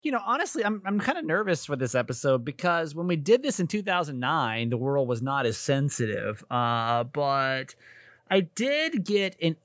you know, honestly, I'm I'm kind of nervous for this episode because when we did this in 2009, the world was not as sensitive. Uh, but I did get an